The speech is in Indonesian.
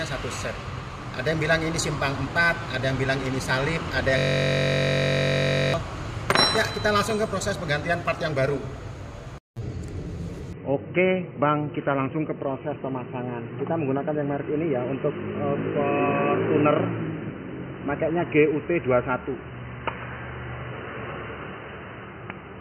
satu set ada yang bilang ini simpang empat, ada yang bilang ini salib ada ya kita langsung ke proses penggantian part yang baru Oke Bang kita langsung ke proses pemasangan kita menggunakan yang merek ini ya untuk uh, eh, tuner makanya GUT 21